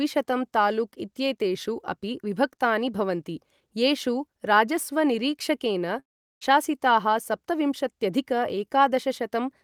द्विशतं तालुक् इत्येतेषु अपि विभक्तानि भवन्ति, येषु राजस्वनिरीक्षकेन प्रशासिताः सप्तविंशत्यधिक एकादशशतं